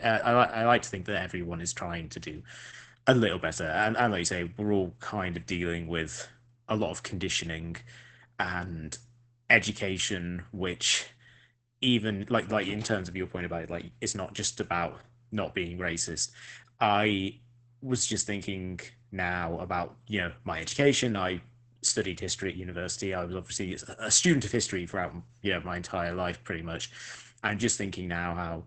I, I, I like to think that everyone is trying to do a little better and, and like you say we're all kind of dealing with a lot of conditioning and education which even like like in terms of your point about it, like it's not just about not being racist. I was just thinking now about you know my education. I studied history at university. I was obviously a student of history throughout you know my entire life, pretty much. And just thinking now how